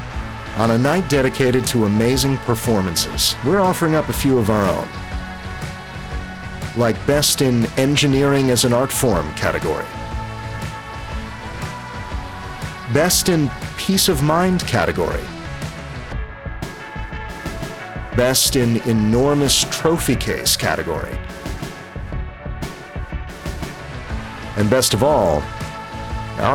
On a night dedicated to amazing performances, we're offering up a few of our own. Like Best in Engineering as an Art Form category, Best in Peace of Mind category, Best in Enormous Trophy Case category, and best of all, our